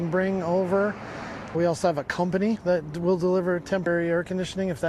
bring over we also have a company that will deliver temporary air conditioning if